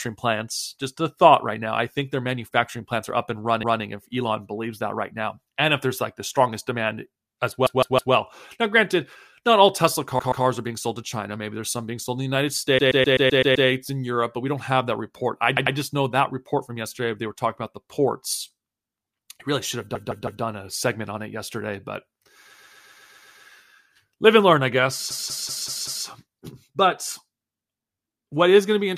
plants, just a thought right now, I think their manufacturing plants are up and running if Elon believes that right now. And if there's like the strongest demand as well. Now, granted, not all Tesla cars are being sold to China. Maybe there's some being sold in the United States and Europe, but we don't have that report. I just know that report from yesterday. They were talking about the ports. I really should have done a segment on it yesterday, but live and learn, I guess. But what is going to be